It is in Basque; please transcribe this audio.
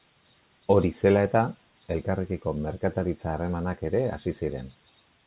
Hori zela eta, elkarrekiko merkataritza harremanak ere hasi ziren.